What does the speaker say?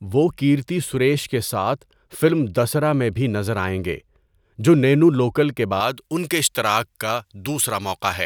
وہ کیرتی سریش کے ساتھ فلم دسَرا میں بھی نظر آئیں گے، جو نینو لوکل کے بعد ان کے اشتراک کا دوسرا موقع ہے۔